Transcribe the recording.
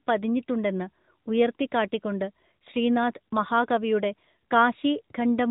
പതിഞ്ഞിട്ടുണ്ടെന്ന് ഉയർത്തിക്കാട്ടികൊണ്ട് ശ്രീനാഥ് മഹാകവിയുടെ കാശി ഖണ്ഡമു